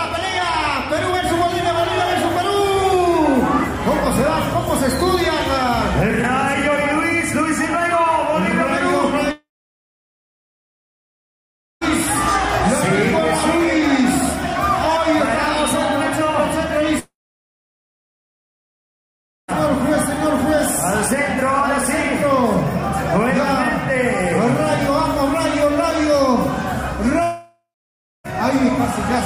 la pelea! Perú versus Bolivia, Bolivia versus Perú. ¿Cómo se da? ¿Cómo se estudia? Rayo Luis, Luis y Rayo, Bolivia, Rayo, Rayo. Luis. Sí, Luis. Hoy estamos en el Señor juez, señor juez. Al centro, al centro Nuevamente. Rayo, vamos, Rayo, Rayo. Ahí casi, casi,